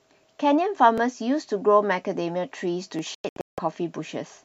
Kenyan farmers used to grow macadamia trees to shade their coffee bushes